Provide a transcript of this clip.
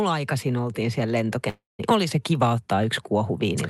aikaisin oltiin siellä lentokentällä, niin oli se kiva ottaa yksi kuohu viinilasi.